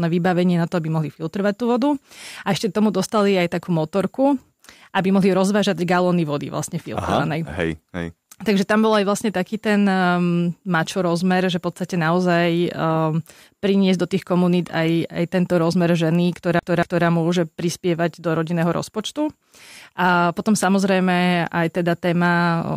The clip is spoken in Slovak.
vybavenie na to, aby mohli filtrovať tú vodu. A ešte k tomu dostali aj takú motorku, aby mohli rozvážať galóny vody vlastne filtrovanej. Aha, hej, hej. Takže tam bol aj vlastne taký ten um, mačo rozmer, že v podstate naozaj um, priniesť do tých komunít aj, aj tento rozmer ženy, ktorá môže prispievať do rodinného rozpočtu. A potom samozrejme aj teda téma